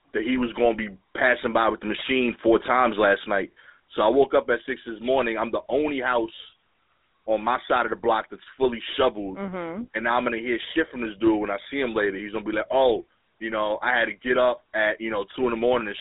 that he was going to be passing by with the machine four times last night. So I woke up at six this morning. I'm the only house on my side of the block that's fully shoveled. Mm-hmm. And now I'm going to hear shit from this dude when I see him later. He's going to be like, oh, you know, I had to get up at, you know, two in the morning and